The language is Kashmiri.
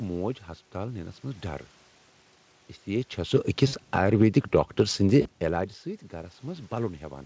موج ہسپتال نِنَس منٛز ڈر، اس لیے چھےٚ سَہ أکِس آیوروید ڈاکٹر سٕندِ علاج سۭتۍ گرس منٛز بلُن ہیوان